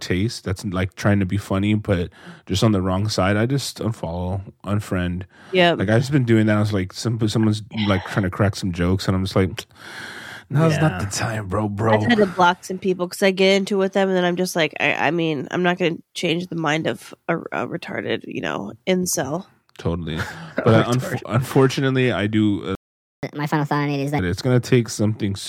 taste, that's like trying to be funny but just on the wrong side, I just unfollow, unfriend. Yeah, like I've just been doing that. I was like, some someone's like trying to crack some jokes, and I'm just like. Now's yeah. not the time, bro, bro. I had to block some people because I get into with them, and then I'm just like, I, I mean, I'm not going to change the mind of a, a retarded, you know, incel totally. But un- unfortunately, I do. Uh, my final thought on it is that it's going to take something